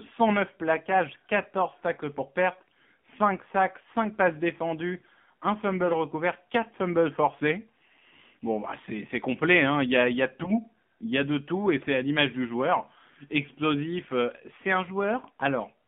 109 plaquages, 14 tacles pour perte, 5 sacs, 5 passes défendues, un fumble recouvert, 4 fumbles forcés. Bon, bah, c'est complet, hein. il y, a, tout, il y a de tout et c'est à l'image du joueur. Explosif, euh, c'est un joueur. Alors,